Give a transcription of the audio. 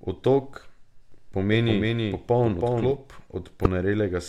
Otok pomeni popoln odklop od ponorelega